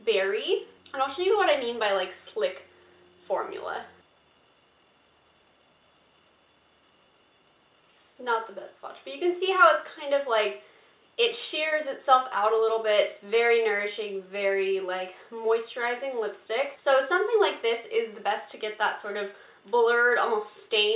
Berry. And I'll show you what I mean by like slick formula. Not the best swatch, but you can see how it's kind of like it shears itself out a little bit. It's very nourishing, very like moisturizing lipstick. So something like this is the best to get that sort of blurred, almost stain